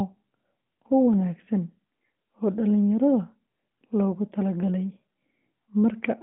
oo wanaagsan oo dhallinyarada loogu tala galay; marka